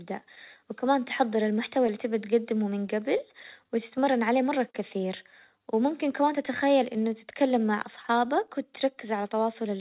وكمان تحضر المحتوى اللي تبي تقدمه من قبل، وتتمرن عليه مرة كثير، وممكن كمان تتخيل انه تتكلم مع اصحابك، وتركز على تواصل